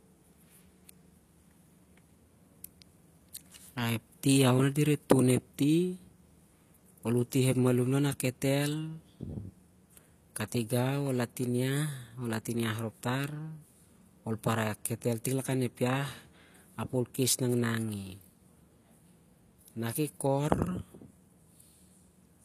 Ah- ep ti, how na direh tun ep ti, ol util ep malum lon- a- ketel, katigau ol akesi lakan ep iah ap ol a tin iah rop tar ap ol paran a- ketel ting lakan ep iah ap ol kes nangnang i- nah ki kir,